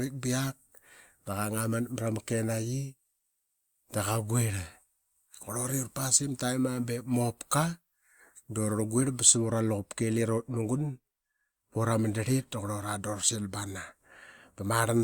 quknas ba ip ma opka da urarl guirl ba sav ura luquka i lira qurlut da ut mugum pa ura mandarlit. Qurl ura da uri sil ba na ba ip marlanas